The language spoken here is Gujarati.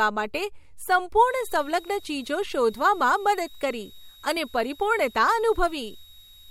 માટે સંપૂર્ણ સંલગ્ન ચીજો શોધવામાં મદદ કરી અને પરિપૂર્ણતા અનુભવી.